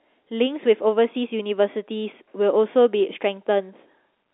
links with overseas universities will also be strengthened